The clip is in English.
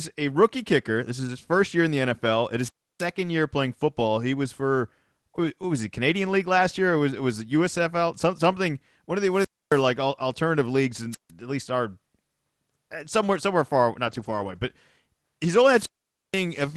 a rookie kicker. This is his first year in the NFL. It second year playing football. He was for what was it Canadian League last year? It was it was USFL some, something one of the like alternative leagues and at least are eh, somewhere somewhere far not too far away. But he's only being a